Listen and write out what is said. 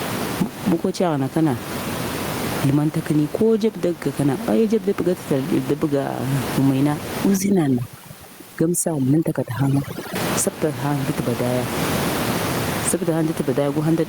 mokociyagh na kana ləmaŋtako ni ko dzeb daga kana ai dzeb təbga təbga ummina uzinaɗna gamsa zləŋtaka ta həŋa, sabta həŋ dat’ badaya, səbtaghŋ dat badaya guhəŋ